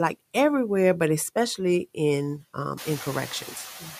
like everywhere, but especially in um, in corrections. Mm-hmm.